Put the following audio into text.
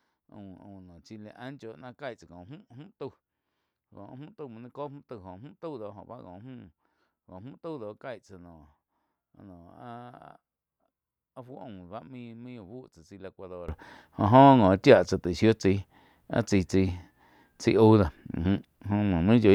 aum-aum no chile ancho náh caí tsá mju-mju tau có áh mju tau muo nai cóh-cóh mju tau doh jó báh cóh mju tau doh caí tsá noh-noh áh-áh fu aum báh main-main uh buh tsá chái licuadora jo oh ngo chía tsáh taig shiu chái áh chaí-chái au doh uh muh go main yoi